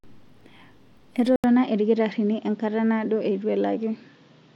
Etotona ilkitarini enkata naado eitu elaki